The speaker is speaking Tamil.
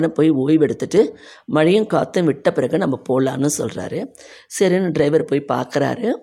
நேரம் போய் ஓய்வு எடுத்துட்டு மழையும் காற்றும் விட்ட பிறகு நம்ம போகலான்னு சொல்கிறாரு சரின்னு டிரைவர் போய் பார்க்குறாரு